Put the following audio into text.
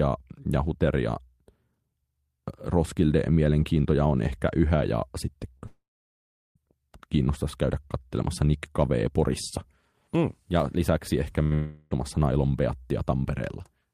ja huteria äh, roskildeen mielenkiintoja on ehkä yhä ja sitten kiinnostaisi käydä katselemassa Nick Cavee Porissa. Mm. Ja lisäksi ehkä myös katsomassa Nailon Beattia Tampereella.